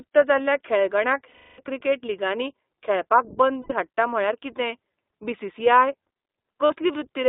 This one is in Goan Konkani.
जाल्ल्या खेळगड्यांक क्रिकेट लिगांनी खेळपाक बंदी हाडटा म्हळ्यार कितें बी.सी.सी.आय.? कसली वृत्ती रे